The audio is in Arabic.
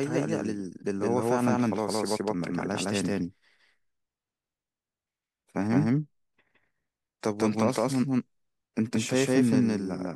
متهيأ لل... للي هو فعلا خلاص يبطل مرجعلهاش تاني فاهم طب وانت أصلا انت شايف ان ال...